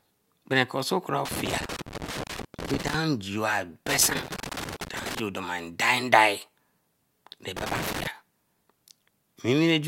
bereken sokofie wey damaru abesan, damaru domaru dorman dandai ra baba fie